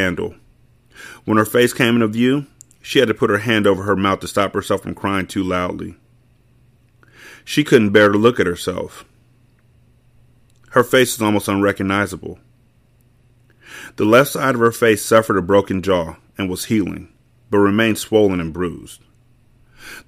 handle. When her face came into view, she had to put her hand over her mouth to stop herself from crying too loudly. She couldn't bear to look at herself. Her face was almost unrecognizable. The left side of her face suffered a broken jaw and was healing, but remained swollen and bruised.